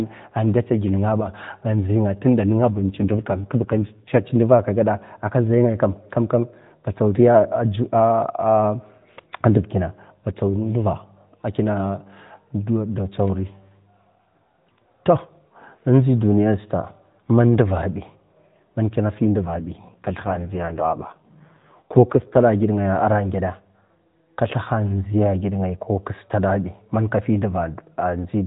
a' tsigi ningabā in nzinga ten da ninga'a, in tsin nduva tetsi nduva a'kageda a' ka nzi ngai kam, kam, kam, ka tsaw riya a' nduv kina nduva kina de tswari to in nzi duniya sata man mkina finduvabi kina sliha nziya a' ndobi ko kasta a' gid ngaya a'ra geda ka sliha nziya a' gid ngaya'a bi man ka fi nduva abi a, nzi